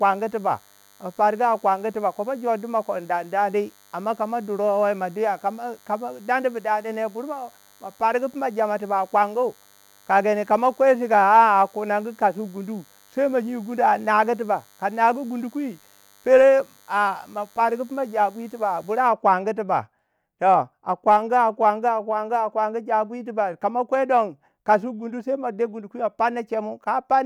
kwamgu tiba. ma fargu a kwamgu tuba kobo jor du mo ko in dandani aman kama durui ma duya ka ma- ka ma danibu dane bur ma- ma fargu funa jama tiba a kwamgu, ka gani kamakwei chika a- a kunangu kasgu gundu. sai ma nyi gundu a nagu tiba. Ka nagu gundu kwi, pere a ma fargu funa jabwi tuba bur a kwamgu tiba. toh, A kwamgu a kwamgu a kwamgu a kwamgu ja bwi tiba ka mo kwe don kasgu gundu sai mo de gundu kwi. ma panna chemu. ka panni